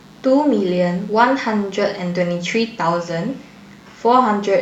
two million one hundred and twenty three thousand four hundred